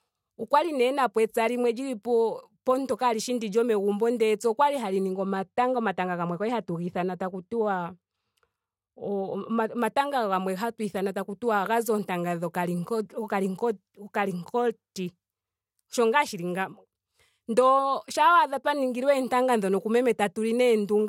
Okwali nee enapo epya limwe lili po- ponto kaalishi ndi lyomegumbo. ndele epya okwali hali ningi omatanga. omatanga gamwe kwali hatu ga ithana tatu ti o- omatanga gamwe hatu ithana taku tiwa ohagazi oontanga dhokalinko dhokalinkondo dhokalinkoti. osho ngaa shili nga. ndele shampa waaadha twa ningilwa oontanga dhoka ku meme tatuli noondunga.